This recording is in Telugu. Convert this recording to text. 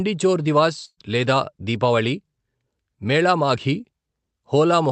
చోర్ దివాస్ లేదా దీపావళి , మేళా మాఘీ, హోలా